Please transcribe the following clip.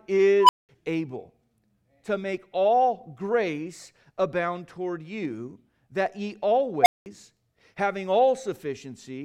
is able to make all grace abound toward you, that ye always, having all sufficiency